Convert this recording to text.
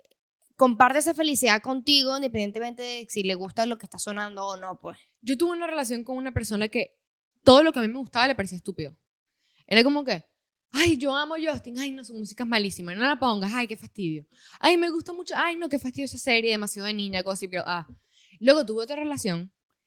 comparte esa felicidad contigo independientemente de si le gusta lo que está sonando o no, pues. Yo tuve una relación con una persona que todo lo que a mí me gustaba le parecía estúpido. Era como que, ay, yo amo Justin, ay, no, su música es malísima, no la pongas, ay, qué fastidio. Ay, me gusta mucho, ay, no, qué fastidio esa serie, demasiado de niña, gossip girl, ah. Luego tuve otra relación